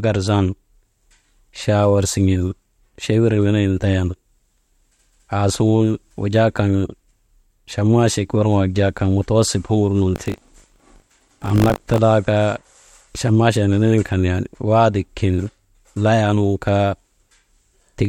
hagar zan, chaawar siŋen chewirek nenegin ndayan, aasuŋun wujaa kaŋ chammaachik worŋok wak jaa kaŋ mutawasit umur nun ti, annak ta laa kaa chammaachaa nenen kan yani waadik kin, layaa nun kaa,